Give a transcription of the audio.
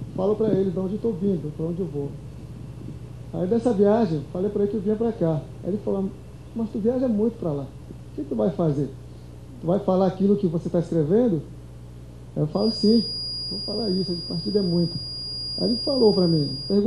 falo para ele de onde estou vindo, para onde eu vou. Aí dessa viagem, falei para ele que eu vinha para cá. Aí ele falou, mas tu viaja muito para lá. O que tu vai fazer? Tu vai falar aquilo que você está escrevendo? Eu falo, sim, vou falar isso, a partida é muito. Aí ele falou para mim,